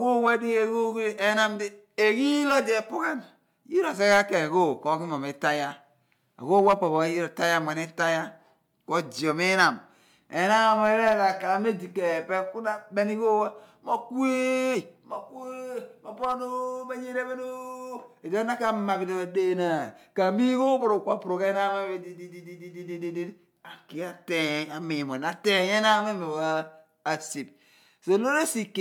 Aghoogh adighi enaam di eghiil odi epughan. Nyira ro sighe ghan keeni ghoogh koghi mom itaayah gboogh pho o/po pho yira ro kimoomghan itayaah ku o/zium inaam. Enaam mo ghalamo edikeepe ku na a ḇeni ghoogh pho mo kueẹẹh, kueẹẹh mo phoonooh manyeene eepheen. oooh kuiduon pho na ka ma bilduon pho kua ḏeenaan, ka miigh o phoorough enaam kno kua miin mo odi ateeny ni enaam mo e peh pho a siph loor esi